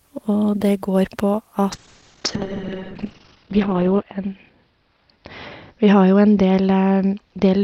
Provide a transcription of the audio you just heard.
og det går på at vi har jo en vi har jo en del del